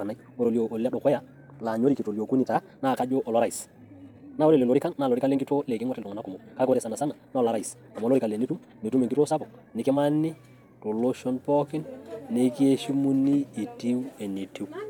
ore ole dukuya laa ninye orikito, oliokuni taa naa kajo olorais. Naa ore lelo orikan naa ilorikan lenkitoo laa ekeng'uerr iltung'anak kumok, kake ore sanasana naa olorais amu olorika laa enitum nitum enkitoo sapuk, nikimani too loshon pookin nikieshimuni etiu enitiu.